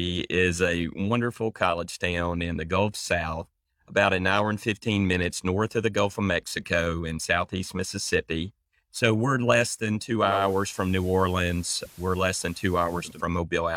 is a wonderful college town in the Gulf South, about an hour and 15 minutes north of the Gulf of Mexico in southeast Mississippi. So we're less than two hours from New Orleans. We're less than two hours to, from Mobile,